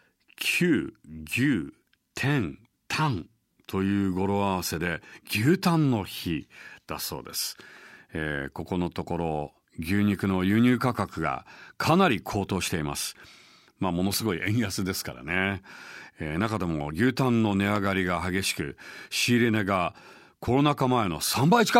9牛天タンという語呂合わせで牛タンの日だそうです、えー、ここのところ牛肉の輸入価格がかなり高騰していますまあ、ものすごい円安ですからね、えー、中でも牛タンの値上がりが激しく仕入れ値がコロナ禍前の3倍近